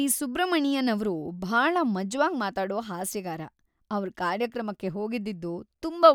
ಸುಬ್ರಮಣಿಯನ್ ಅವ್ರು ಭಾಳ ಮಜ್ವಾಗ್ ಮಾತಾಡೋ ಹಾಸ್ಯಗಾರ. ಅವ್ರ್ ಕಾರ್ಯಕ್ರಮಕ್ಕೆ ಹೋಗಿದ್ದಿದ್ದು ತುಂಬಾ